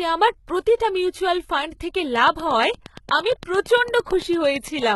আমার প্রতিটা mutual fund থেকে লাভ হওয়ায় আমি প্রচণ্ড খুশি হয়েছিলাম।